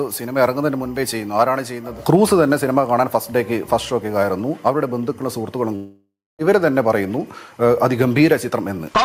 cinema ഇറങ്ങുന്നതിന് മുൻപേ ചെയ്യുന്നു ആരാണ് ചെയ്യുന്നത് ക്രൂസ് തന്നെ സിനിമ കാണാൻ ഫസ്റ്റ് ഡേക്ക് ഫസ്റ്റ് ഷോക്ക് കയറുന്നു അവരുടെ ബന്ധുക്കളും സുഹൃത്തുക്കളും ഇവര് തന്നെ പറയുന്നു അതിഗംഭീര ചിത്രം എന്ന്